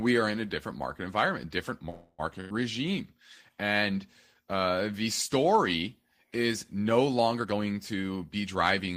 we are in a different market environment, different market regime, and uh, the story is no longer going to be driving